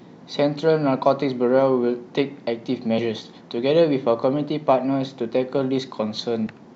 central narcotics bureau will take active measures together with our community partners to tackle this concern